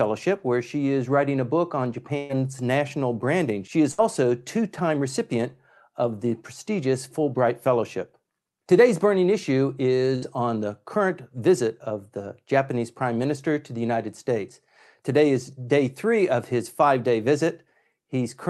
Fellowship, where she is writing a book on Japan's national branding. She is also two time recipient of the prestigious Fulbright Fellowship. Today's burning issue is on the current visit of the Japanese Prime Minister to the United States. Today is day three of his five day visit. He's